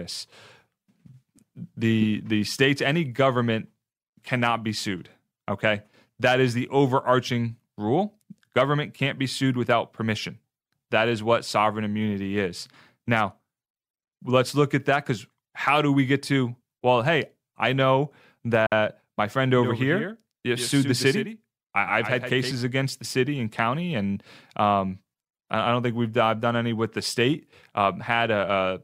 this the, the states, any government cannot be sued. Okay. That is the overarching rule. Government can't be sued without permission. That is what sovereign immunity is. Now, let's look at that because how do we get to well, hey, I know that my friend over here sued the city. I, have had cases against the city and county, and um, I, I, don't think we've I've done any with the state. Um, had a, a,